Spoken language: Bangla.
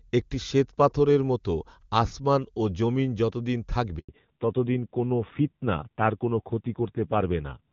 একটি শ্বেত পাথরের মত; আসমান ও যমীন যতদিন থাকবে ততদিন কোন ফিৎনা তার কোন ক্ষতি করতে পারবে না